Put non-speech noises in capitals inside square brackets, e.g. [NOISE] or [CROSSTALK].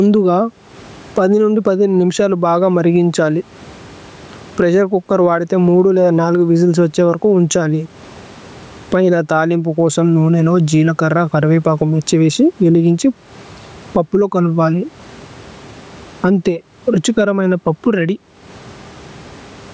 മുന്ദുഗ। നിമേശലു ബഗ മരിഗിന്ഛലി പ്രേസ്സുരേ। ചൂകേര് വാദിതേ വിജില്സ് വഛേ വര്കോ ഉന്ഛലി। പൈന [HESITATION] തലിമ്പു കോസമ്।